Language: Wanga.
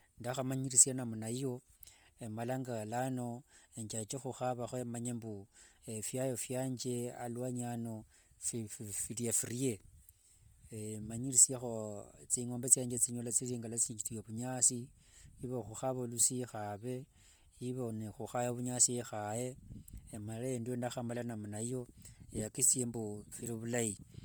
ndakhamanyirisia namna iyo emalanga lano njache khukhava, emanye mbu efyayo fyanje aluanyi ano phiria phirie, manyirisiekho thingombe thiange shingilwa thiria vunyasi iva khukhava lusi khave, iva nikhukhava vunyasi khaye endio ndakhamala namna iyo nzakikisie mbu phiri vulai,